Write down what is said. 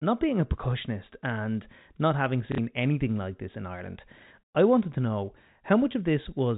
Not being a percussionist and not having seen anything like this in Ireland, I wanted to know how much of this was